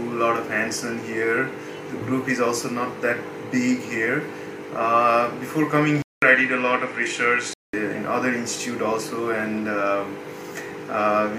a lot of hands-on here. The group is also not that big here. Uh, before coming here I did a lot of research uh, in other institute also and uh, uh,